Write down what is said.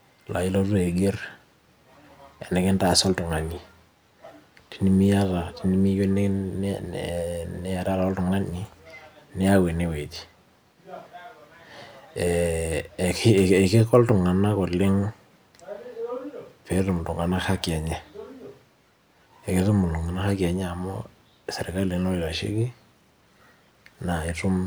naa ilotu aiger enekintaasa oltung'ani tenimiyata tenimiyiu ni ni niarara ooltung'ani niyau ene wueji. Ee ee kiko kiko iltung'anak oleng' peetum iltung'anak haki enye. Eketum iltung'anak haki enye amu serkali naa oitasheki naa itum